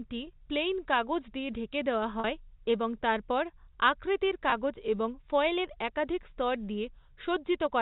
plain কাগজ দিয়ে ঢেকে দেওয়া হয় এবং তারপর আকৃতির কাগজ এবং ফয়েলের একাধিক স্তর দিয়ে সজ্জিত